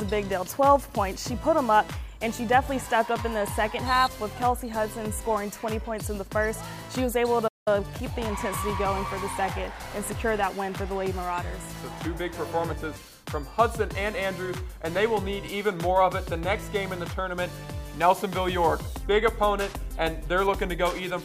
a big deal. 12 points. She put them up, and she definitely stepped up in the second half with Kelsey Hudson scoring 20 points in the first. She was able to keep the intensity going for the second and secure that win for the Lady Marauders. So two big performances from Hudson and Andrews, and they will need even more of it the next game in the tournament Nelsonville York, big opponent, and they're looking to go even,